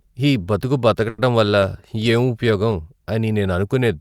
ఈ బతుకు బతకడం వల్ల ఏం ఉపయోగం అని నేను అనుకునే